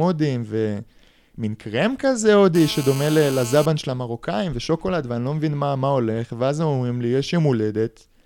הודים ומין קרם כזה הודי שדומה לזבן של המרוקאים ושוקולד, ואני לא מבין מה, מה הולך, ואז הם אומרים לי, יש יום הולדת,